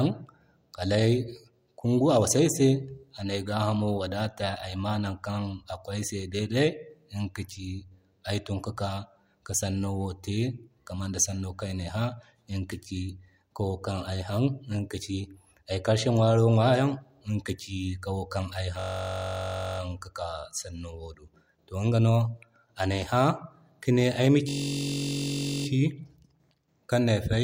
Kal ai kungu a wasa ay se anay gahamo wadata ay ma nakan ato ay se dede. Ŋga ka ci ay tun kika ki sanno te kamar day sanno kan inay haa. Ŋga ka ci kawo kan ay han, iga ka ci ay karshe ŋwaro kan ai ŋwa. Ŋga ka ci kawo kan ay han kika sanno do. To iŋga no anay haa ay ma ci kannay fay